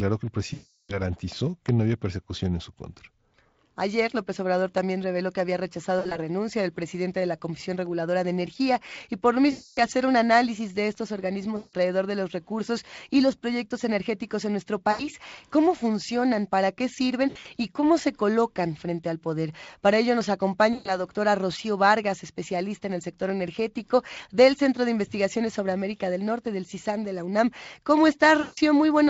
que el presidente garantizó que no había persecución en su contra. Ayer López Obrador también reveló que había rechazado la renuncia del presidente de la Comisión Reguladora de Energía y por lo mismo hacer un análisis de estos organismos alrededor de los recursos y los proyectos energéticos en nuestro país, cómo funcionan, para qué sirven y cómo se colocan frente al poder. Para ello nos acompaña doctora Rocío Vargas, especialista en el sector energético del Centro de Investigaciones sobre América del Norte del CISAN de la UNAM. ¿Cómo estás, Rocío? Muy buenos